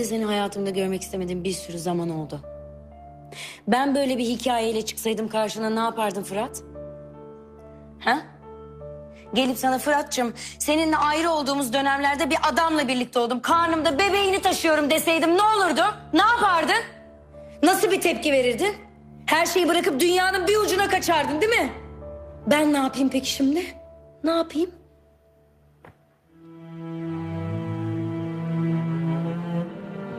seni hayatımda görmek istemediğim bir sürü zaman oldu. Ben böyle bir hikayeyle çıksaydım karşına ne yapardın Fırat? Ha? Gelip sana Fırat'cığım seninle ayrı olduğumuz dönemlerde bir adamla birlikte oldum. Karnımda bebeğini taşıyorum deseydim ne olurdu? Ne yapardın? Nasıl bir tepki verirdin? Her şeyi bırakıp dünyanın bir ucuna kaçardın değil mi? Ben ne yapayım peki şimdi? Ne yapayım?